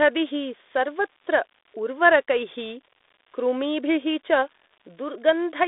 छदिः सर्वत्र उर्वरकैः, कृमिभिः च दुर्गन्धयुक्ता